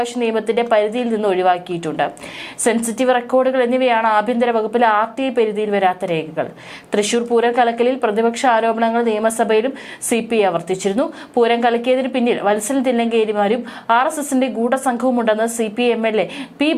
നിയമത്തിന്റെ പരിധിയിൽ നിന്ന് ഒഴിവാക്കിയിട്ടുണ്ട് സെൻസിറ്റീവ് റെക്കോർഡുകൾ എന്നിവയാണ് ആഭ്യന്തര വകുപ്പിലെ ആർ ടി ഐ പരിധിയിൽ വരാത്ത രേഖകൾ തൃശൂർ പൂരം കലക്കലിൽ പ്രതിപക്ഷ ആരോപണങ്ങൾ നിയമസഭയിലും സി പി ഐ ആവർത്തിച്ചിരുന്നു പൂരം കലക്കിയതിന് പിന്നിൽ വത്സൽ തില്ലങ്കേരിമാരും ആർ എസ് എസിന്റെ ഉണ്ടെന്ന് C P M L A P